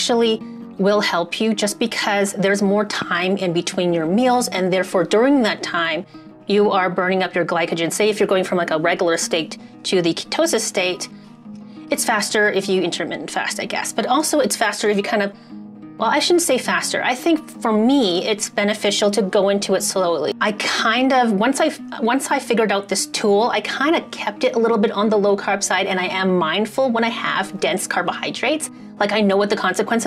actually will help you just because there's more time in between your meals and therefore during that time you are burning up your glycogen. Say if you're going from like a regular state to the ketosis state, it's faster if you intermittent fast, I guess. But also it's faster if you kind of, well, I shouldn't say faster. I think for me, it's beneficial to go into it slowly. I kind of, once I, once I figured out this tool, I kind of kept it a little bit on the low carb side and I am mindful when I have dense carbohydrates like I know what the consequences